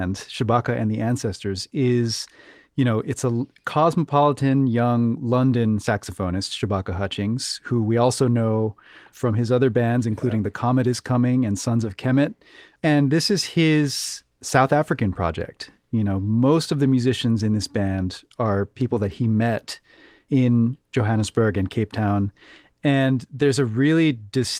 Shabaka and the Ancestors, is you know, it's a cosmopolitan young London saxophonist, Shabaka Hutchings, who we also know from his other bands, including yeah. The Comet Is Coming and Sons of Kemet. And this is his South African project. You know, most of the musicians in this band are people that he met in Johannesburg and Cape Town. And there's a really